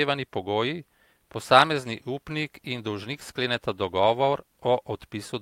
pogoji, posamezni upnik in dolžnik skleneta dogovor o odpisu